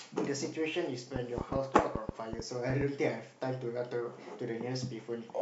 the situation is when your house caught on fire so I don't think I have time to run to the nearest payphone